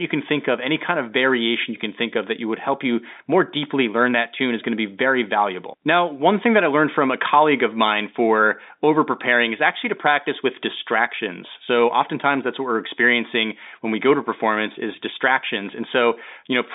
you can think of, any kind of variation you can think of that you would help you more deeply learn that tune is going to be very valuable. Now, one thing that I learned from a colleague of mine for over preparing is actually to practice with distractions. So oftentimes that's what we're experiencing when we go to performance is distractions. And so, you know,